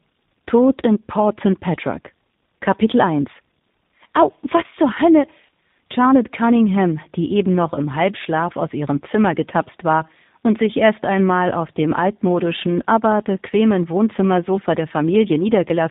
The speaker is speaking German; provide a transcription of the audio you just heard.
Tod in Port St. Patrick. Kapitel 1. Au, was zur Hölle? Charlotte Cunningham, die eben noch im Halbschlaf aus ihrem Zimmer getapst war und sich erst einmal auf dem altmodischen, aber bequemen Wohnzimmersofa der Familie niedergelassen